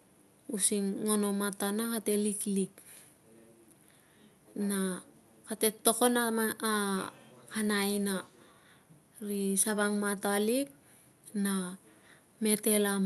using ngono matana kate liklik na kate togon a mang, a kana aina, ri savangmatalik na metelaman.